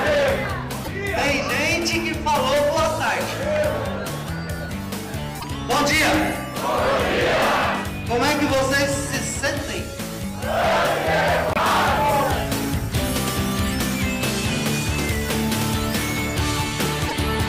tarde! Tem gente que falou boa tarde. Bom dia! Bom dia! Como é que vocês se